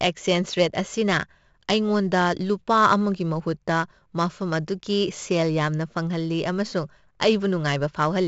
Exchange rate ꯑꯁꯤꯅ ꯑꯩꯉꯣꯟꯗ ꯂꯨꯄꯥ ꯑꯃꯒꯤ ꯃꯍꯨꯠꯇ ꯃꯐꯝ ꯑꯗꯨꯒꯤ ꯁꯦꯜ ꯌꯥꯝꯅ ꯐꯪꯍꯜꯂꯤ ꯑꯃꯁꯨꯡ ꯑꯩꯕꯨ ꯅꯨꯡꯉꯥꯏꯕ ꯐꯥꯎꯍꯜꯂꯤ꯫